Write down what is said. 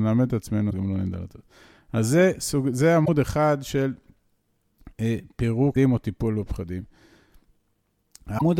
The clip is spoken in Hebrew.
נלמד את עצמנו, גם לא נדע את זה. אז זה, סוג, זה עמוד אחד של אה, פירוק הפחדים או טיפול בפחדים. העמוד